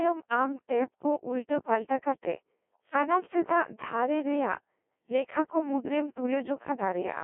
ᱛᱟᱭᱚᱢ ᱟᱢ ᱴᱮᱵ ᱠᱚ ᱩᱞᱴᱟᱹᱼᱯᱟᱞᱴᱟ ᱠᱟᱛᱮ ᱥᱟᱱᱟᱢ ᱥᱮᱫᱟᱜ ᱫᱷᱟᱨᱮ ᱨᱮᱭᱟᱜ ᱞᱮᱠᱷᱟᱠᱚ ᱢᱩᱫᱨᱮᱢ ᱛᱩᱞᱟᱹᱡᱚᱠᱷᱟ ᱫᱟᱲᱮᱭᱟᱜᱼᱟ